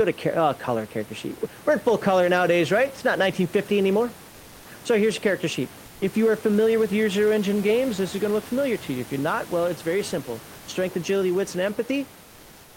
to char- oh, color character sheet. We're in full color nowadays, right? It's not 1950 anymore. So here's your character sheet. If you are familiar with Year zero engine games, this is going to look familiar to you. If you're not, well, it's very simple strength, agility, wits, and empathy.